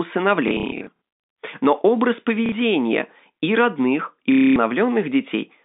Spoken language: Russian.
усыновлению. Но образ поведения и родных, и усыновленных детей